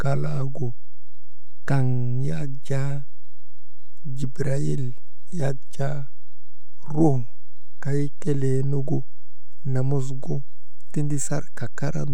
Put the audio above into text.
kalaagu kaŋ yak jaa dibirayil yak jaa, ruu kay keleenugu namusgu, tindisarka karan